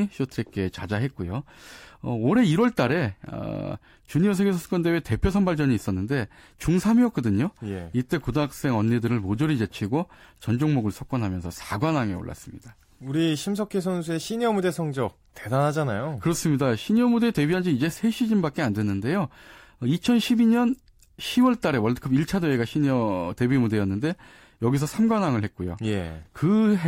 쇼트랙계에 자자했고요. 어, 올해 1월 달에 어, 주니어 세계선수권 대회 대표 선발전이 있었는데 중3이었거든요. 예. 이때 고등학생 언니들을 모조리 제치고 전 종목을 석권하면서 4관왕에 올랐습니다. 우리 심석희 선수의 시니어 무대 성적 대단하잖아요. 그렇습니다. 시니어 무대에 데뷔한 지 이제 3시즌밖에 안 됐는데요. 2012년 10월 달에 월드컵 1차 대회가 시니어 데뷔 무대였는데 여기서 3관왕을 했고요. 예. 그